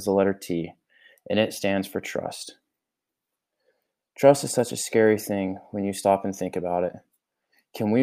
the letter T and it stands for trust. Trust is such a scary thing when you stop and think about it. Can we